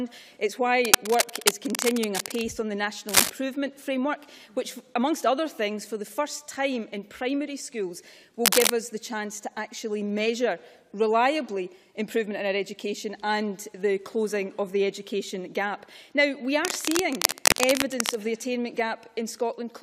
It's why work is continuing apace on the National Improvement Framework, which, amongst other things, for the first time in primary schools, will give us the chance to actually measure reliably improvement in our education and the closing of the education gap. Now, we are seeing evidence of the attainment gap in Scotland